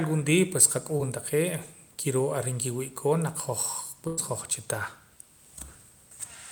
algún día pues qak'uun taqee' kiroo ar nkiwi'koon naq hoj pues hoj cha tah